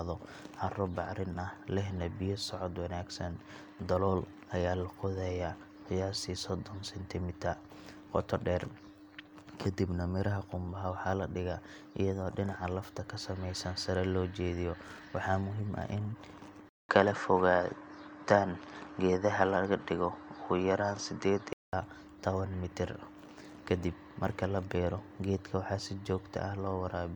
carro bacrin ah, lehna biyo-socod wanaagsan. Dalool ayaa la qodayaa, qiyaastii soddon centimetre qoto dheer, ka dibna miraha qumbaha waxaa la dhigaa iyadoo dhinaca lafta ka samaysan sare loo jeediyo. Waxaa muhiim ah in kala fogaanta geedaha laga dhigo ugu yaraan sedded ilaa tawan mitir. Kadib marka la beero, geedka waxaa si joogto ah loo waraabiyaa,